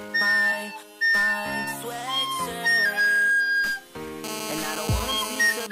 my, my sweatshirt. And I don't want you to